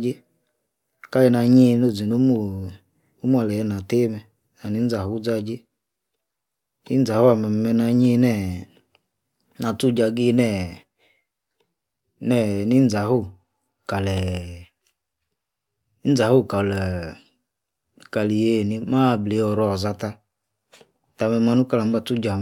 kalina ayie kaleyi ina tieh mer na-ha ni-izahu mem iza-abie izalu amem na-ga yieh ne na-atuja agi ne-ni izawu kaleyi iza hu kali yeyi ni? ma ableh oru olaza ta tame manu kalah lam aba atu-uja